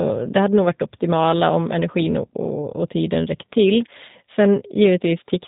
och det hade nog varit optimala om energin och, och, och tiden räckt till. Sen givetvis